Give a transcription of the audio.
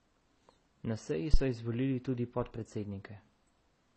Na seji so izvolili tudi podpredsednike.